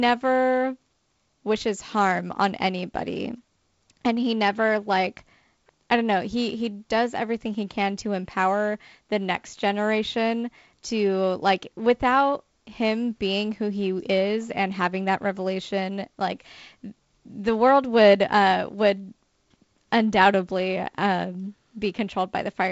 never wishes harm on anybody. And he never like I don't know, he he does everything he can to empower the next generation to like without him being who he is and having that revelation, like the world would uh would undoubtedly um be controlled by the Fire